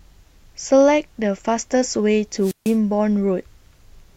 Select The fastest Way to Wimborne Road